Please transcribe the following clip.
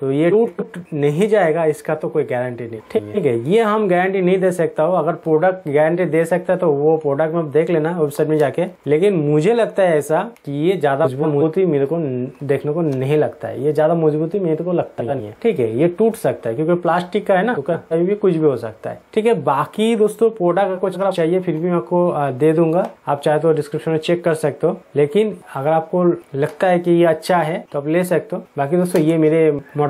तो ये टूट नहीं जाएगा इसका तो कोई गारंटी नहीं है ठीक है ये हम गारंटी नहीं दे सकता हो अगर प्रोडक्ट गारंटी दे सकता है तो वो प्रोडक्ट में देख लेना वेबसाइट में जाके लेकिन मुझे लगता है ऐसा कि ये ज़्यादा मजबूती मेरे को देखने को नहीं लगता है ये ज़्यादा मजबूती मेरे को लगता नहीं है ठीक है ये टूट सकता है क्योंकि प्लास्टिक का है ना तो कहीं भी कुछ भी हो सकता है ठीक है बाकी दोस्तों प्रोडक्ट अगर आपको चाहिए फिर भी मैं आपको दे दूंगा आप चाहे तो डिस्क्रिप्शन में चेक कर सकते हो लेकिन अगर आपको लगता है कि ये अच्छा है तो आप ले सकते हो बाकी दोस्तों ये मेरे